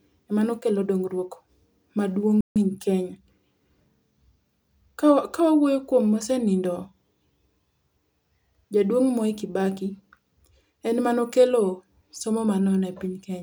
emane okelo dongruok maduong ne Kenya. Ka wawuoyo kuom mosenindo jaduong' Mwai Kibaki en emane okelo somo manono e piny Kenya.